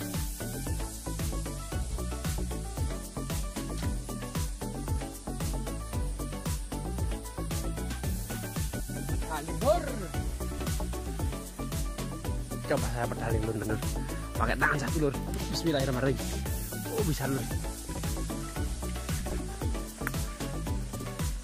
coba saya pedalin lur lur pakai tangan satu lur Bismillahirrahmanirrahim oh bisa lur